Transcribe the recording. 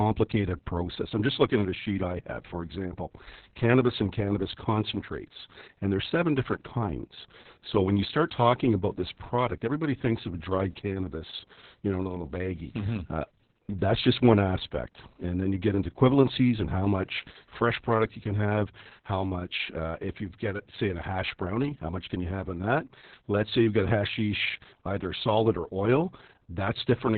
complicated process. I'm just looking at a sheet I have, for example, cannabis and cannabis concentrates, and there's seven different kinds. So when you start talking about this product, everybody thinks of a dried cannabis, you know, in a little baggie. Mm-hmm. Uh, that's just one aspect. And then you get into equivalencies and how much fresh product you can have, how much, uh, if you've got, a, say, in a hash brownie, how much can you have in that? Let's say you've got hashish, either solid or oil. That's different